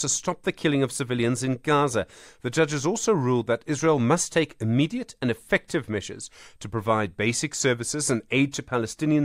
to stop the killing of civilians in Gaza. The judges also ruled that Israel must take immediate and effective measures to provide basic services and aid to Palestinians